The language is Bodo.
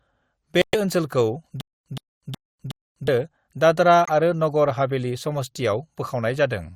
बे ओनसोलखौ आरो दादरा आरो नगर हवेलीनि समस्तियाव बोखावनाय जादों।